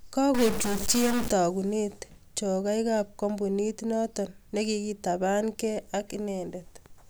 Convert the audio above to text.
Kakochutyii eng tagunet chogaik ap kampuniit notok nikiketapan gei ak inendet